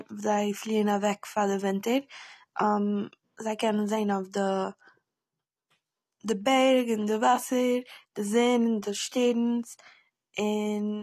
לוי- זיי פליען אוועק פאר די ווינטער, זיי קענען זעהן אויף די... די בערג און די וואסער דו זון די שטערנס, און....